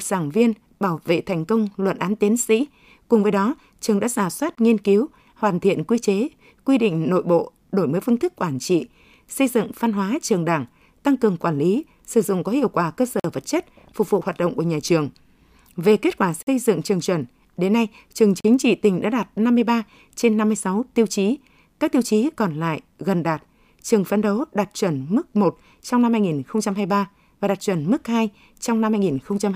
giảng viên bảo vệ thành công luận án tiến sĩ. Cùng với đó, trường đã giả soát nghiên cứu, hoàn thiện quy chế, quy định nội bộ, đổi mới phương thức quản trị, xây dựng văn hóa trường đảng, tăng cường quản lý, sử dụng có hiệu quả cơ sở vật chất, phục vụ hoạt động của nhà trường. Về kết quả xây dựng trường chuẩn, Đến nay, trường chính trị tỉnh đã đạt 53 trên 56 tiêu chí. Các tiêu chí còn lại gần đạt. Trường phấn đấu đạt chuẩn mức 1 trong năm 2023 và đạt chuẩn mức 2 trong năm 2025,